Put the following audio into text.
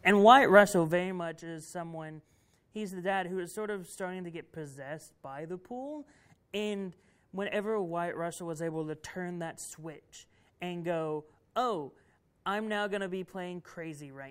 And Wyatt Russell very much is someone, he's the dad who is sort of starting to get possessed by the pool. And whenever Wyatt Russell was able to turn that switch and go, oh, I'm now going to be playing crazy right